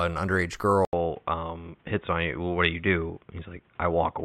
an underage girl um, hits on you. Well, what do you do? he's like, I walk